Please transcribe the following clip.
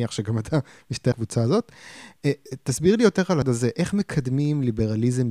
שגם אתה משתייך לקבוצה הזאת. תסביר לי יותר על הצד הזה, איך מקדמים ליברליזם